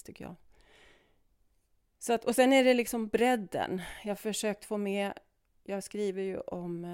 tycker jag. Så att, och sen är det liksom bredden. Jag har försökt få med, jag skriver ju om eh,